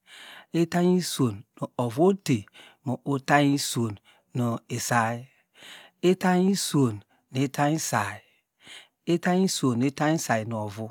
itany iswon ovu ote nu itany swon nu isay itany iswon nu itany isay itany eswon nu itany isay no vu